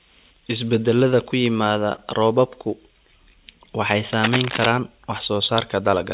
Isbeddellada ku yimaadda roobabku waxay saamayn karaan wax-soo-saarka dalagga.